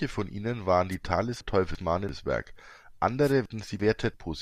von ihnen waren die Talismane Teufelswerk, andere werteten sie